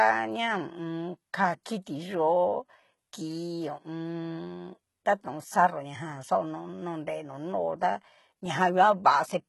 xania ho o on. ka kiti yo'ó ki ho o on. taton sarro ñajan xaono no nre no nó'o ta ñajan nguan va